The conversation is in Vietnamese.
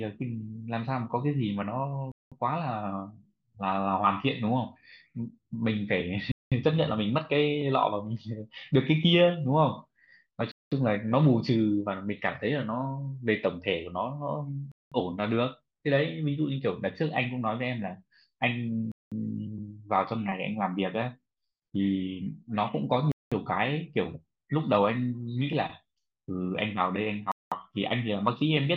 là cái- làm sao mà có cái gì mà nó quá là là, là hoàn thiện đúng không mình phải chấp nhận là mình mất cái lọ và mình được cái kia đúng không nói chung là nó bù trừ và mình cảm thấy là nó về tổng thể của nó nó ổn là được thế đấy ví dụ như kiểu đợt trước anh cũng nói với em là anh vào trong này anh làm việc ấy thì nó cũng có nhiều cái kiểu lúc đầu anh nghĩ là ừ, anh vào đây anh học thì anh thì là bác sĩ em biết